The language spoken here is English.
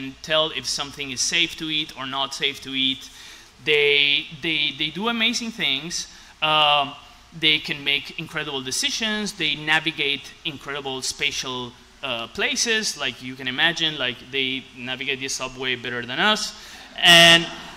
tell if something is safe to eat or not safe to eat. They, they, they do amazing things. Uh, they can make incredible decisions. They navigate incredible spatial uh, places, like you can imagine. Like they navigate the subway better than us, and